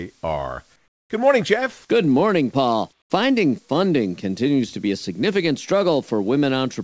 Good morning, Jeff. Good morning, Paul. Finding funding continues to be a significant struggle for women